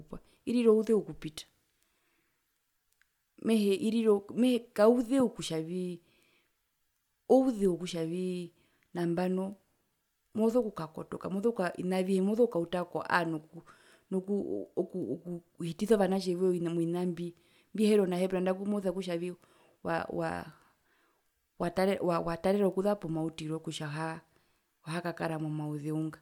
irira ouzeu okupita, mehee mehee kauzeu kutjavii ouzeu wokutjavii nambano moso kukakotoka ovina avihe moso kukauta ko a noku oku oku okuhitisa ovanatje woye movina mbi mbiheri onahepero nandaku moso kutjavii wa wa watarera watarera okuza pomautiro kutja ohakakara momauzeu nga,